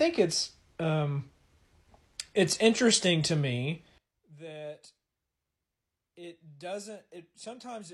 think it's um, it's interesting to me that it doesn't it sometimes